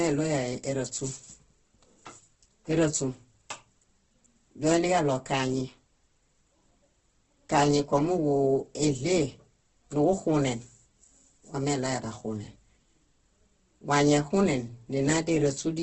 Wameɭoyahe éraśum. Éraśum, doiniġaɭo kañi, kañi kómuġueɭe, nuġuxunen, wameɭoyaġaxune. Wañexune nina déraśudii,